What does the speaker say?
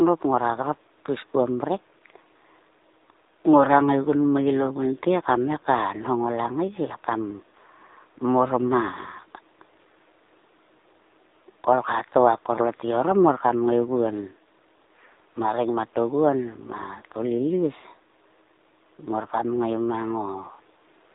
knop ngora grap pis kuon mrek. Ngura ngaigunmeil ogunte kam ngai ka nhong o langail kam. Mor ma kolkha to a korlotge orom mor kam ngaiguon ma rengmat oguon ma tolilis. Mor kam ngai mang o